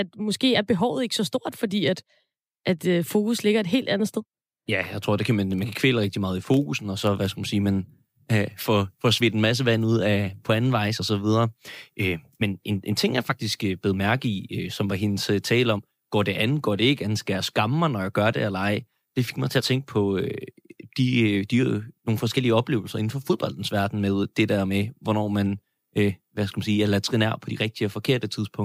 at måske er behovet ikke så stort, fordi at, at øh, fokus ligger et helt andet sted? Ja, jeg tror, det kan man, man kan kvæle rigtig meget i fokusen, og så, hvad skal man sige, man, øh, få, få svedt en masse vand ud af, på anden vej og så videre. Øh, men en, en ting, jeg faktisk øh, blev mærke i, øh, som var hendes øh, tale om, går det an, går det ikke an, skal jeg skamme mig, når jeg gør det eller ej, det fik mig til at tænke på øh, de, de nogle forskellige oplevelser inden for fodboldens verden med det der med, hvornår man, øh, hvad skal man sige, er latrinær på de rigtige og forkerte tidspunkter.